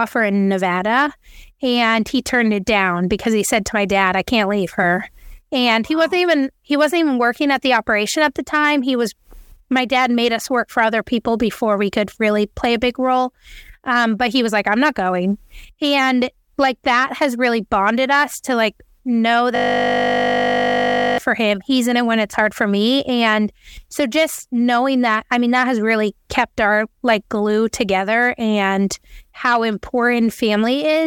offer in Nevada and he turned it down because he said to my dad, I can't leave her. And he wasn't even he wasn't even working at the operation at the time. He was my dad made us work for other people before we could really play a big role. Um, but he was like, I'm not going. And like that has really bonded us to like know for him. He's in it when it's hard for me. And so just knowing that, I mean, that has really kept our like glue together and how important family